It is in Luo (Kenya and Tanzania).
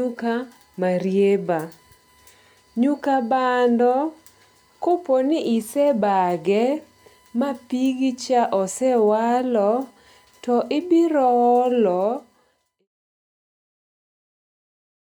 nyuka marieba. Nyuka bando koponi isebage mapigicha osewalo to ibiro olo e pigno kirudo